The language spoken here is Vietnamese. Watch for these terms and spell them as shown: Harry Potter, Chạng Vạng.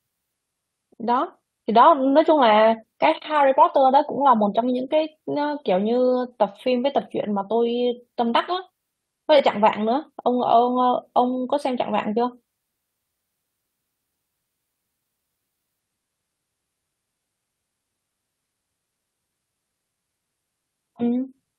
đó thì đó nói chung là cái Harry Potter đó cũng là một trong những cái nó kiểu như tập phim với tập truyện mà tôi tâm đắc á với lại Chạng Vạng nữa ông ông ờ, ông có xem Chạng Vạng chưa ừ.